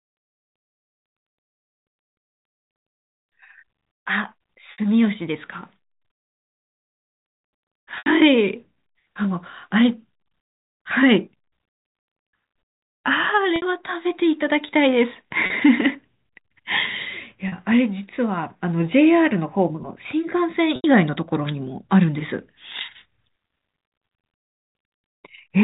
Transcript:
あ、住吉ですか。はい。あ、もう、あれ、はい。あー、あれは食べていただきたいです。いや、あれ実は、あの、JR のホームの新幹線以外のところにもあるんです。え